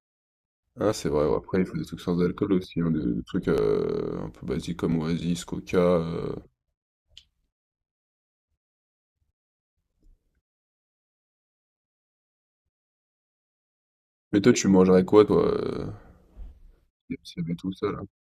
Ah, c'est vrai, ouais, après, il faut des trucs sans alcool aussi, hein, des, des trucs euh, un peu basiques comme Oasis, Coca. euh. Mais toi, tu mangerais quoi, toi euh, si y avait tout ça, là.